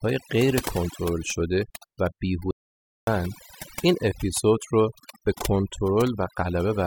های غیر کنترل شده و بیهوده هستند این اپیزود رو به کنترل و غلبه بر